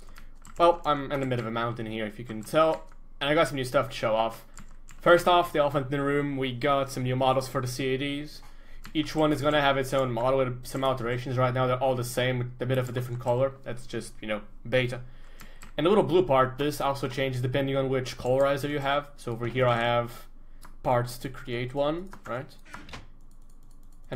Well, I'm in the middle of a mountain here, if you can tell, and I got some new stuff to show off. First off, the elephant in the room, we got some new models for the CADs. Each one is going to have its own model with some alterations. Right now, they're all the same with a bit of a different color. That's just, you know, beta. And the little blue part, this also changes depending on which colorizer you have. So over here I have parts to create one, right?